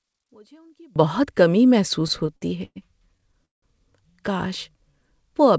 مجھے ان کی بہت کمی محسوس ہوتی ہے۔ کاش وہ اب